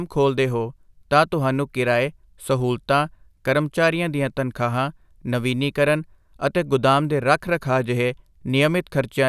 ਖੋਲ੍ਹਦੇ ਹੋ, ਤਾਂ ਤੁਹਾਨੂੰ ਕਿਰਾਏ, ਸਹੂਲਤਾਂ, ਕਰਮਚਾਰੀਆਂ ਦੀਆਂ ਤਨਖਾਹਾਂ, ਨਵੀਨੀਕਰਨ ਅਤੇ ਗੁਦਾਮ ਦੇ ਰੱਖ ਰਖਾਅ ਜਿਹੇ ਨਿਯਮਤ ਖਰਚਿਆਂ